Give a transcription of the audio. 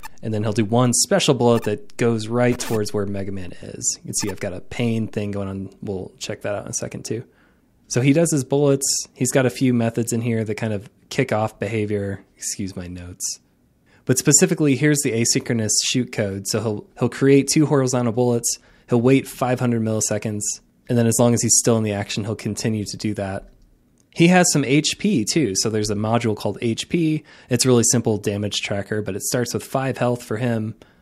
and then he'll do one special bullet that goes right towards where Mega Man is. You can see I've got a pain thing going on. We'll check that out in a second too. So he does his bullets. He's got a few methods in here that kind of kick off behavior. Excuse my notes. But specifically, here's the asynchronous shoot code. So he'll he'll create two horizontal bullets. He'll wait 500 milliseconds, and then as long as he's still in the action, he'll continue to do that he has some HP too, so there's a module called HP. It's really simple damage tracker, but it starts with five health for him.